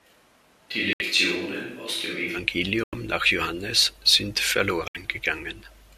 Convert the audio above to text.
Die Lektionen aus dem Evangelium nach Johannes sind verlorengegangen.